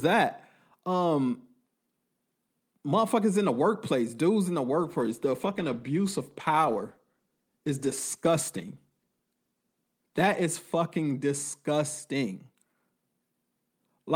that. Um, motherfuckers in the workplace, dudes in the workplace, the fucking abuse of power is disgusting. That is fucking disgusting.